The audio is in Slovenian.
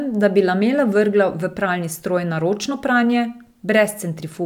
da bi lamele vrgla v pralni stroj na ročno pranje, brez centrifuge.